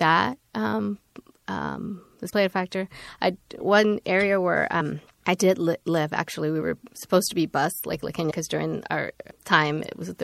that um, um, this play factor. I one area where um, I did li- live actually. We were supposed to be bused like La Kenya because during our time it was there